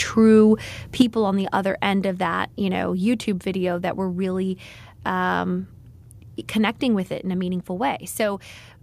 true people on the other end of that, you know, YouTube video that were really um, connecting with it in a meaningful way. So